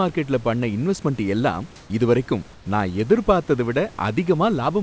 மார்கெட்ல பண்ண இன்வெஸ்ட்மென்ட் எல்லாம் இதுவரைக்கும் நான் எதிர்பார்த்தத விட அதிகமா லாபம்